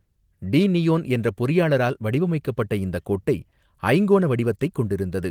D நியோன் என்ற பொறியாளரால் வடிவமைக்கப்பட்ட இந்த கோட்டை ஐங்கோண வடிவத்தைக் கொண்டிருந்தது.